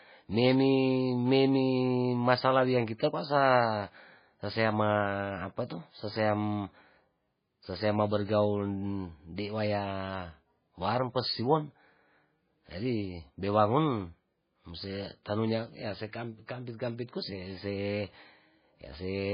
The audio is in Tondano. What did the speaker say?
memi memi masalawiyang kita kwa sa saeama apato saea sasea ma bergaul ndiwaya warmpsiwon jadi bewangun mose tanunyaku se kampi kampitkus ya see